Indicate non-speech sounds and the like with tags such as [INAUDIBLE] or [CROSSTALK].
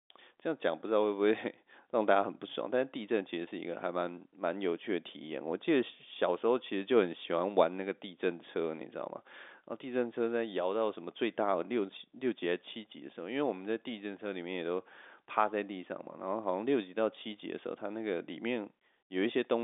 这样讲不知道会不会 [LAUGHS] 让大家很不爽？但是地震其实是一个还蛮蛮有趣的体验。我记得小时候其实就很喜欢玩那个地震车，你知道吗？然后地震车在摇到什么最大六级六级还七级的时候，因为我们在地震车里面也都趴在地上嘛，然后好像六级到七级的时候，它那个里面有一些东